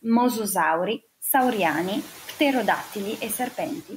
mosasauri, sauriani, pterodattili e serpenti.